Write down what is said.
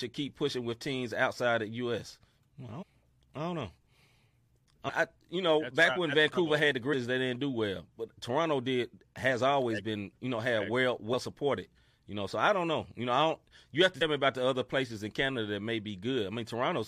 should keep pushing with teams outside the U.S. Well, I don't I don't know. I I, I you know, that's back not, when Vancouver had the Grizzlies, they didn't do well, but Toronto did has always been, you know, had well well supported. You know, so I don't know. You know, I don't. You have to tell me about the other places in Canada that may be good. I mean, Toronto's